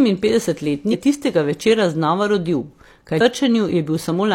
Oseminpetdesetletnik je tistega večera znova rodil, trčenju je bil samo